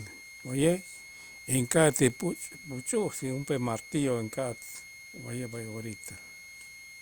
wa'ye' inka'aj ti puch puchu' junp'ee martillo ink'at wa'ye' b'ay orita.